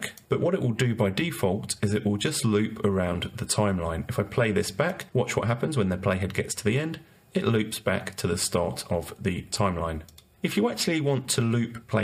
but what it will do by default is it will just loop around the timeline. If I play this back, watch what happens when the playhead gets to the end, it loops back to the start of the timeline. If you actually want to loop